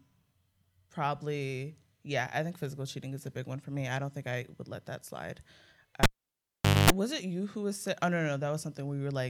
probably yeah. I think physical cheating is a big one for me. I don't think I would let that slide at was it you who was? Say- oh no, no, that was something we were